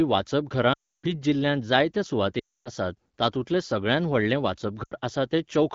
वाचपघरां जिल्ल्यांत जायत्या सुवातींनी आसात, तांतूंतलें सगळ्यांत व्हडलें वाचपघर आसा तें चौखमाक.